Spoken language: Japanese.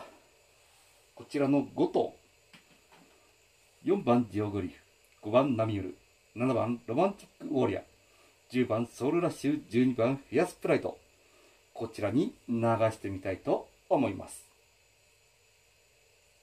こちらの5頭4番ジオグリフ5番ナミュル7番ロマンティックウォーリア10番ソウルラッシュ12番フィアスプライドこちらに流してみたいと思います